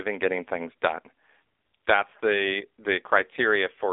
in getting things done? That's the the criteria for